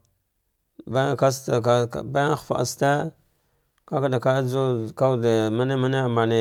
baya ast bayan hapa aste kakaɗa ju kawude mane mane